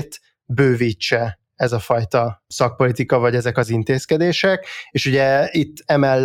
bővítse ez a fajta szakpolitika, vagy ezek az intézkedések, és ugye itt emellett